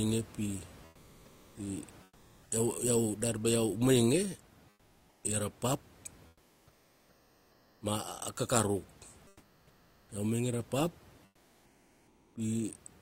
mainge pi, iau, iau dar ba iau mainge, ia ra pap, ma a kakaruk. Iau mainge ra pap, pi